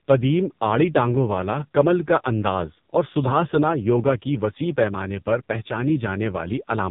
قدیم، آڑی ٹانگوں والا کمل کا انداز اور سدھاسنا، یوگا کی وسیع پیمانے پر پہچانی جانے والی